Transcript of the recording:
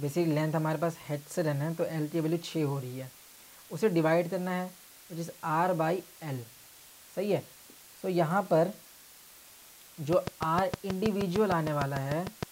basically length हमारे पास head से रहना है तो एल की वैल्यू छः हो रही है उसे डिवाइड करना है which is R by L सही है सो so, यहाँ पर जो आर इंडिविजुअल आने वाला है